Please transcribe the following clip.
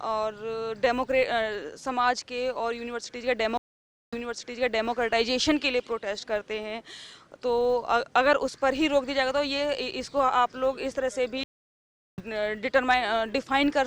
और डेमोक्रे समाज के और यूनिवर्सिटीज़ के डेमोक्रेटाइजेशन के लिए प्रोटेस्ट करते हैं तो अगर उस पर ही रोक दिया जाएगा तो ये इसको आप लोग इस तरह से भी डिटरमाइन डिफाइन कर